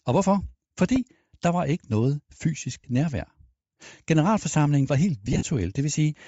Og hvorfor? Fordi der var ikke noget fysisk nærvær. Generalforsamlingen var helt virtuel, det vil sige,